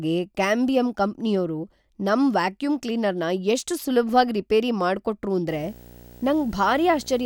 cambium ಕಂಪ್ನಿಯೋರು ನಮ್‌ vacuum ಕ್ಲೀನರ್‌ನ ಎಷ್ಟ್‌ ಸುಲಭ್ವಾಗ್‌ ರಿಪೇರಿ ಮಾಡ್ಕೊಟ್ರೂಂದ್ರೆ ನಂಗ್‌ ಭಾರಿ ಆಶ್ಚರ್ಯ